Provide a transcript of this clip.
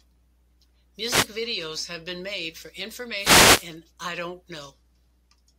Music videos have been made for "Information" and "I Don't Know".